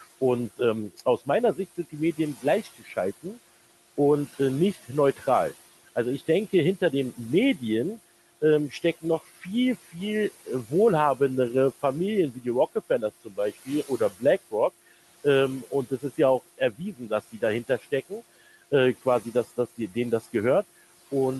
Und ähm, aus meiner Sicht sind die Medien gleichgeschalten und äh, nicht neutral. Also ich denke, hinter den Medien ähm, stecken noch viel, viel äh, wohlhabendere Familien wie die Rockefellers zum Beispiel oder BlackRock. Ähm, und es ist ja auch erwiesen, dass die dahinter stecken, äh, quasi, dass, dass die, denen das gehört. Und